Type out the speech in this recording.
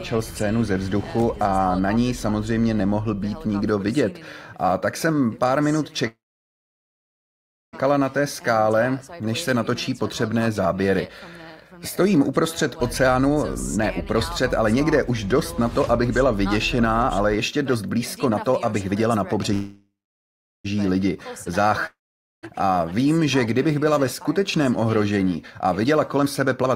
scénu ze vzduchu a na ní samozřejmě nemohl být nikdo vidět. A tak jsem pár minut čekala na té skále, než se natočí potřebné záběry. Stojím uprostřed oceánu, ne uprostřed, ale někde už dost na to, abych byla vyděšená, ale ještě dost blízko na to, abych viděla na pobřeží lidi, záchranu. A vím, že kdybych byla ve skutečném ohrožení a viděla kolem sebe plavat